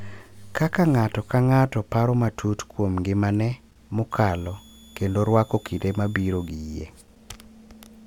Kaka ng’ato ka ng’ato paro matut kuom ngimane mokalo kendo rwako kinde mabiro gi yie.